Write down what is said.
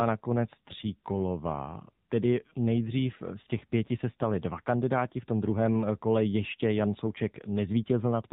nakonec tříkolová. Tedy nejdřív z těch pěti se stali dva kandidáti, v tom druhém kole ještě Jan Souček nezvítězil nad